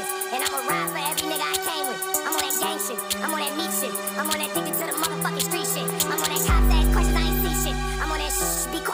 And I'ma ride for every nigga I came with. I'm on that gang shit. I'm on that meat shit. I'm on that addicted to the motherfucking street shit. I'm on that cops ass question shit. I'm on that shh, be